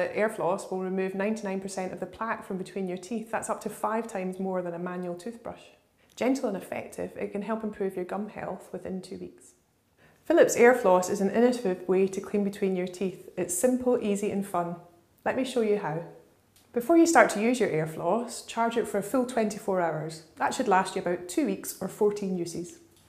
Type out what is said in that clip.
that air floss will remove 99% of the plaque from between your teeth. That's up to five times more than a manual toothbrush. Gentle and effective, it can help improve your gum health within two weeks. Philips Air Floss is an innovative way to clean between your teeth. It's simple, easy and fun. Let me show you how. Before you start to use your air floss, charge it for a full 24 hours. That should last you about 2 weeks or 14 uses.